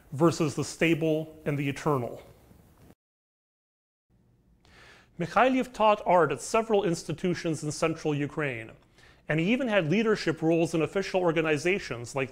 versus the stable and the eternal. Mykhailiv taught art at several institutions in central Ukraine, and he even had leadership roles in official organizations like